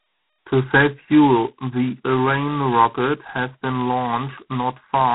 To save fuel, the Ariane rocket has been launched not far